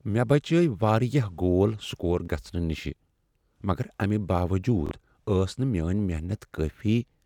مےٚ بچٲوۍ واریاہ گول سکور گژھنہٕ نش مگر امہ باوجود ٲس نہٕ میٲنۍ محنت کٲفی